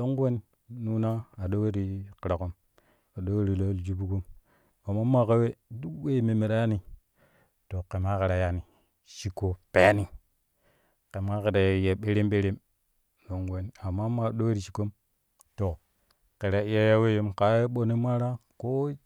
longku wen nuna a ɗo we ti ƙiraƙom a ɗo we ti ta aljubuƙom amma maa ka we duk we memme ta yaani to kɛ maa kɛ ta yaani shikko peyani kɛ maa kɛ ta yiu ya ɓeerem ɓeerem longku wen amma maa ɗo we ti shikkom to kɛ ta iya ya weyyem kaa ye mo ne maaraa ko